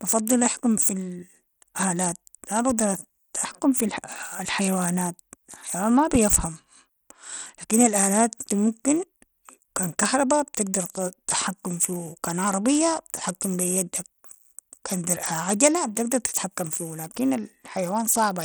بفضل أحكم في الآلات، ما بقدر- احكم في الحيوانات، الحيوانان ما بيفهم، لكن الآلات انت ممكن كان كهرباء بتقدر- تحكم فيهو، كان عربية بتحكم بي يدك، كان- عجلة بتقدر تتحكم فيهو، لكن الحيوانات صعبة